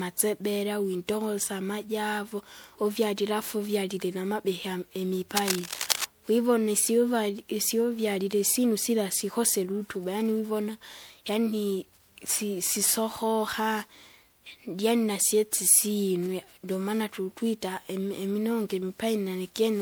mtsebele, au indosa, amajavu, uvalile afu uvyalile namabihi amu imipaina, kwivona isyuvari isiuvyarile isinu sila sikose irutuba, yaani wivona, yaani si- sisokoka. Jiani nasyesi sisinwe, ndomana tutwita imi- iminongi imipaina nikyene